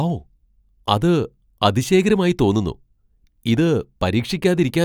അത് അതിശയകരമായി തോന്നുന്നു! ഇത് പരീക്ഷിക്കാതിരിക്കാനാവില്ല.